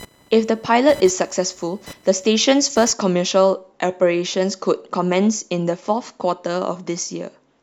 if the pilot is successful the station's first commercial operations could commence in the fourth quarter of this year